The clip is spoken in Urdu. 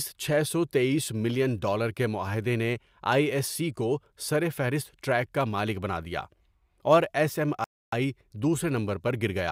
اس چھ سو تییس ملین ڈالر کے معاہدے نے آئی ایس سی کو سر فہرست ٹریک کا مالک بنا دیا، اور ایس ایم آئی دوسرے نمبر پر گر گیا۔